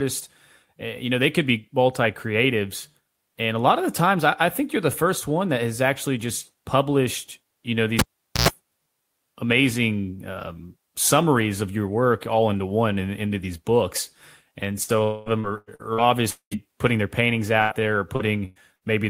artists Eh, you know, they could be multi creatives. And a lot of the times, I, I, think you're the first one that has actually just published, you know, these amazing um, summaries of your work all into one and into these books. And so a them are, are obviously putting their paintings out there or putting maybe